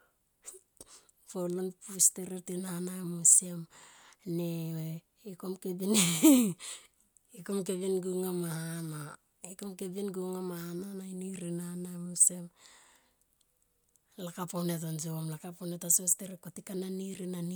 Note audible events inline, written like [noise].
pu, buhelan pu steret ena na em osem ne e kom kebien [laughs] e kom kenien go nga ma hana ekom ke bien go nga ma hana ihir ena na em osem lakap au nia tan so ma, lakap au nia tanso na per kotik ana nir ena